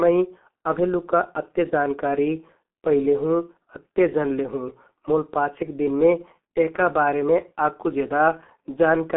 मै अभेलुक्का अत्ते जानकारी पैले हुँ, अत्ते जनले हुँ । मुल पाछेक दिनमे यहका बारेमे आकु जेदा जानकारी